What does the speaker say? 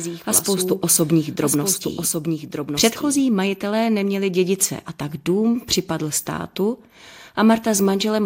cizích vlasů a spoustu osobních drobností. Předchozí majitelé neměli dědice a tak dům připadl státu a Marta s manželem